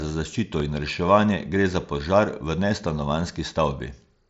za zaščito in reševanje gre za požar v nestanovanjski stavbi.